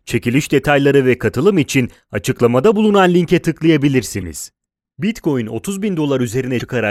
Çekiliş detayları ve katılım için açıklamada bulunan linke tıklayabilirsiniz. Bitcoin 30 bin dolar üzerine çıkarak